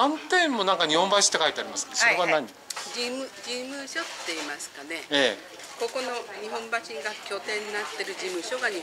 転もなんか日本橋って書いてありますけど、それは何？はいはい、事務事務所って言いますかね。ええここの日本橋が拠点になってる事務所が日